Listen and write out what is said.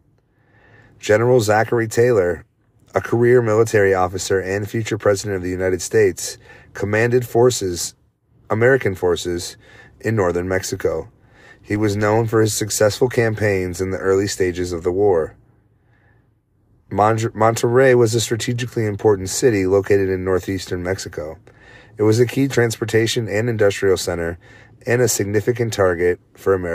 General Zachary Taylor, a career military officer and future president of the United States, commanded forces, American forces, in northern Mexico. He was known for his successful campaigns in the early stages of the war. Monterey Monterrey was a strategically important city located in northeastern Mexico. It was a key transportation and industrial center and a significant target for American